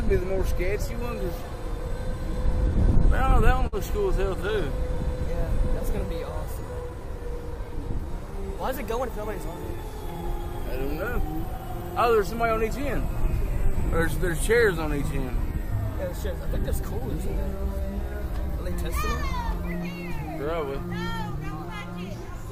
would be the more sketchy one because, I don't know, that one looks cool as hell too. Yeah, that's going to be awesome. Why is it going if nobody's on it? I don't know. Oh, there's somebody on each end. There's, there's chairs on each end. Yeah, there's chairs. I think there's coolers in there they it?